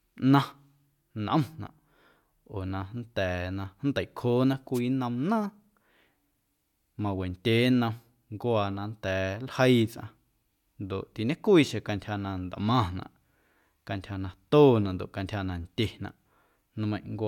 ꞌnaⁿ nꞌomnaꞌ oo na nnda̱a̱ na nnteicjoonaꞌ cwii nnom naaⁿ mawendyee nnom ncuaa na nnda̱a̱ nljeii tsꞌaⁿ ndoꞌ tiñecwii xjeⁿ cantyja na ntꞌmaⁿnaꞌ, cantyja na toonaꞌ ndoꞌ cantyja na ndyenaꞌ nmeiⁿꞌ ncuaa